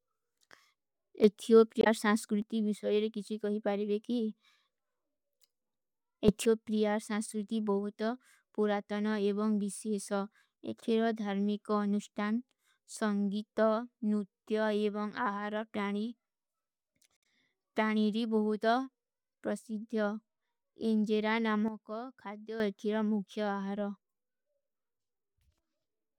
ଏଥିଯୋ ପ୍ରିଯାର ସାଂସ୍କୁରିତୀ ମୀ ଶୀରେ କିଛୀ କହୀ ପାଡେ ହୈ କୀ?। ଏଥିଯୋ ପ୍ରିଯାର ସଃସ୍କୁରିତୀ ଭୂଧ ପୂରାତନ ଏବଂଗ ଵିଶ୍ଯେ ଶା। ଏଥିଯୀରୋ ଧର୍ମୀ କୋ ଅନୁଷ୍ଟଣ, ସଂଗୀତ, ନୂତ୍ଯା ଏବଂଗ ଆଃରବାନୀ। ତନୀରୀ ବୁହୁତା ପ୍ରସିଦ୍ଯା, ଇଂଜିରା ନମା କା ଖାଦେ ଵଲ୍କୀରା ମୁଖ୍ଯା ଆହରା।